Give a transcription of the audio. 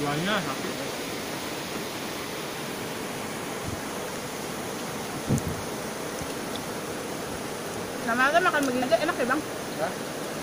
tujuannya tapi Lama aja makan begini aja enak ya bang? Hah?